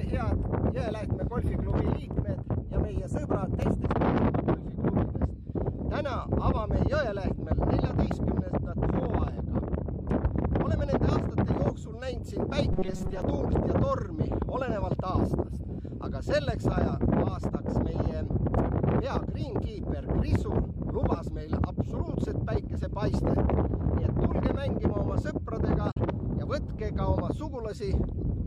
head Jõelähtme golfiklubi liikmed ja meie sõbrad teistest golfiklubidest. täna avame Jõelähtmel neljateistkümnendat hooaega. oleme nende aastate jooksul näinud siin päikest ja tuult ja tormi, olenevalt aastast, aga selleks aja, aastaks meie pea greenkeeper Krisu lubas meile absoluutset päikesepaistet. nii et tulge mängima oma sõpradega ja võtke ka oma sugulasi